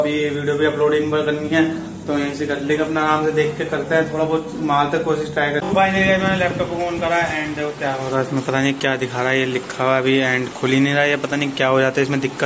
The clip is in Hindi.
अभी वीडियो भी अपलोडिंग करनी है तो यहीं से कर लेकिन अपना आराम से देख के करते हैं थोड़ा बहुत माल तक तो कोशिश ट्राई कर फाइनली मैंने लैपटॉप को ऑन करा एंड क्या हो रहा है इसमें पता नहीं क्या दिखा रहा है ये लिखा हुआ अभी एंड खुल ही नहीं रहा है पता नहीं क्या हो जाता है इसमें दिक्कत